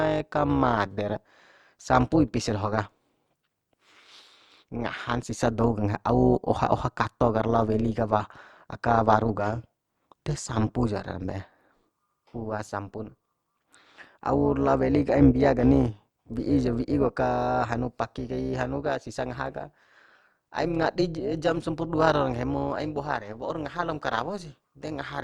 ka madera sampu ipis sia doho ka ngahan sisa dou ka au oha oha kato ra lao weli ka wah aka warung ka de sampuja rambe puas sampun uar lao welik aim mbia kani wi'i ja wi'ik aka hanu paki kai hanu ka sisa ngaha ka aim ngadi jam sampurdua rau re nggahi mu aim boha re waur ngaha lom karawo sih de ngaha